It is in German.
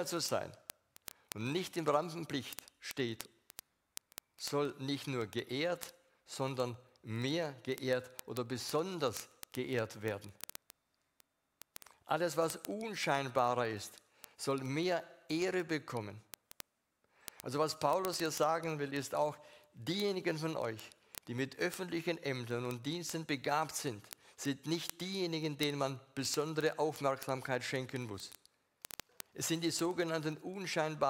zu sein und nicht im Rampenlicht steht, soll nicht nur geehrt, sondern mehr geehrt oder besonders geehrt geehrt werden. Alles, was unscheinbarer ist, soll mehr Ehre bekommen. Also was Paulus hier sagen will, ist auch, diejenigen von euch, die mit öffentlichen Ämtern und Diensten begabt sind, sind nicht diejenigen, denen man besondere Aufmerksamkeit schenken muss. Es sind die sogenannten unscheinbaren